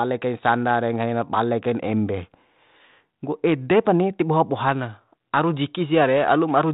bale kain sanda re ngahina bale kain embe ede pani ti boha boha na aru jiki sia re alum aru